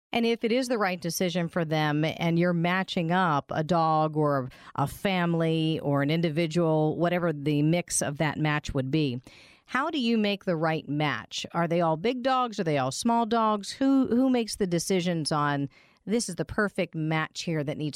And if it is the right decision for them and you're matching up a dog or a family or an individual, whatever the mix of that match would be, how do you make the right match? Are they all big dogs? Are they all small dogs? Who who makes the decisions on this is the perfect match here that needs